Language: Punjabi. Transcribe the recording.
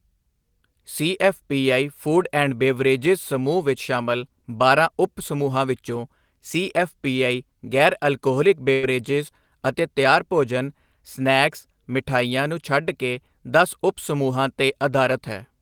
ਸੀਐੱਫ਼ਪੀਆਈ ਫੂਡ ਐਂਡ ਬੇਵਰੇਜਜ ਸਮੂਹ ਵਿੱਚ ਸ਼ਾਮਲ ਬਾਰਾਂ ਉਪ ਸਮੂਹਾਂ ਵਿੱਚੋਂ, ਸੀਐੱਫ਼ਪੀਆਈ ਗੈਰ ਅਲਕੋਹਲਿਕ ਬਿਵ੍ਰੇਜਿਜ਼ ਅਤੇ ਤਿਆਰ ਭੋਜਨ, ਸਨੈਕਸ, ਮਠਿਆਈਆਂ ਨੂੰ ਛੱਡ ਕੇ, ਦਸ ਉਪ ਸਮੂਹਾਂ ਤੇ ਆਧਾਰਤ ਹੈ।